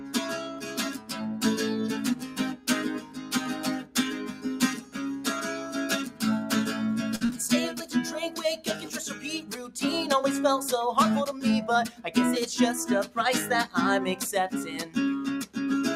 felt so harmful to me, but I guess it's just a price that I'm accepting.